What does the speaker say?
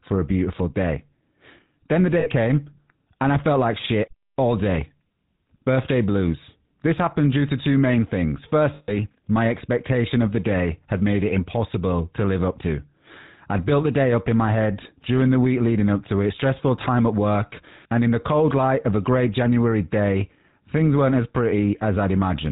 for a beautiful day. Then the day came, and I felt like shit all day. Birthday blues. This happened due to two main things. Firstly, my expectation of the day had made it impossible to live up to. I'd built the day up in my head during the week leading up to it, stressful time at work, and in the cold light of a grey January day, things weren't as pretty as I'd imagined.